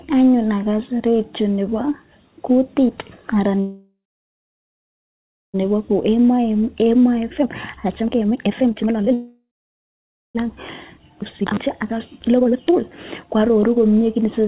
anyuun akas redio nebo kutitab anan nebo emoo fm anan nebo emo fm cheng'alale kipsigis, ak logoiwek tugul koaroru komie kit